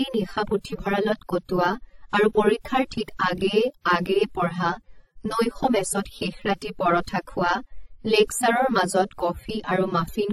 নিশা পুথিভঁৰালত কটোৱা আৰু পৰীক্ষাৰ ঠিক আগেয়ে আগেয়ে পঢ়া, নৈশ মেচত শেষ ৰাতি পৰঠা খোৱা, লেকচাৰৰ মাজত কফী আৰু মাফিন